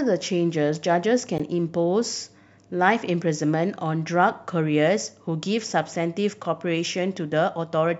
the changes judges can impose life imprisonment on drug couriers who give substantive cooperation to the authority